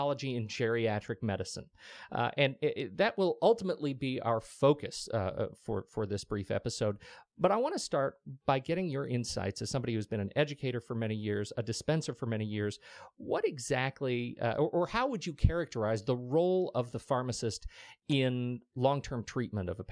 in geriatric medicine. Uh, and it, it, that will ultimately be our focus uh, uh for, for this brief episode. But I want to start by getting your insights as somebody who's been an educator for many years, a dispenser for many years. What exactly, uh, or, or how would you characterize the role of the pharmacist in long term treatment of a